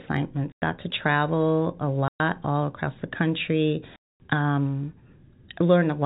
assignments, got to travel a lot all across the country, um, learned a